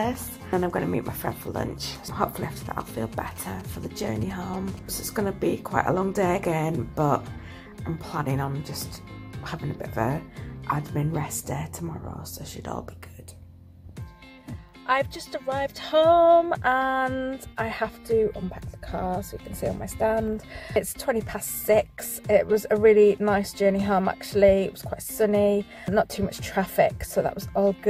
place. And I'm going to meet my friend for lunch. So hopefully after that I'll feel better for the journey home. So it's going to be quite a long day again, but I'm planning on just having a bit of a admin rest day tomorrow, so it should all be good. I've just arrived home and I have to unpack the car so you can see on my stand. It's 20 past six. It was a really nice journey home actually. It was quite sunny, not too much traffic, so that was all